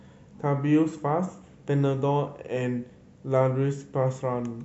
Tubifast Panadol and La Roche